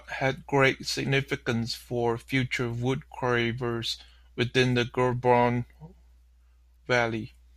had great significance for future wood carvers within the Gudbrand Valley.